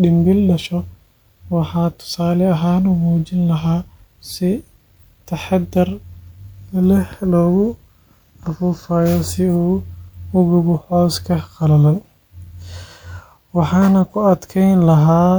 dhimbiil dhasho, waxaan tusaale ahaan u muujin lahaa sida si taxadar leh loogu afuufayo si uu u gubo cawska qalalan. Waxaan ku adkeyn lahaa